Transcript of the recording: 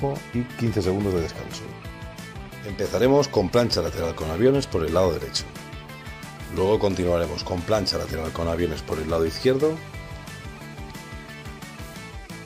y 15 segundos de descanso. Empezaremos con plancha lateral con aviones por el lado derecho. Luego continuaremos con plancha lateral con aviones por el lado izquierdo.